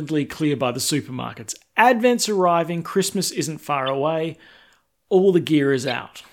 clear by the supermarkets. Advent's arriving, Christmas isn't far away, all the gear is out.